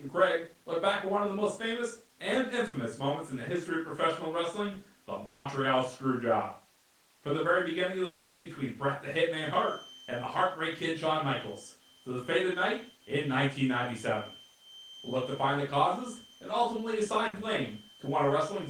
and Craig look back at one of the most famous and infamous moments in the history of professional wrestling, the Montreal Screwjob. From the very beginning of the between Bret the Hitman Hart and the Heartbreak Kid Shawn Michaels to the fated night in 1997. We'll look to find the causes and ultimately assign blame to one of wrestling's most